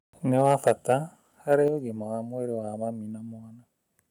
ni wa bata harĩ ũgima wa mwĩrĩ wa mami na mwana.